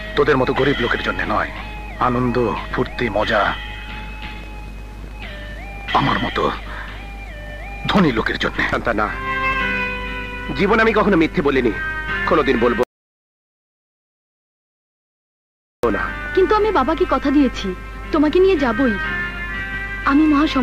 তোদের মতো গরিব লোকের জন্য নয় আনন্দ ফুর্তি মজা আমার মতো ধনী লোকের জন্য না জীবন আমি কখনো মিথ্যে বলিনি কোনোদিন বলবো না কিন্তু আমি বাবাকে কথা দিয়েছি তোমাকে নিয়ে যাবই আমি মহা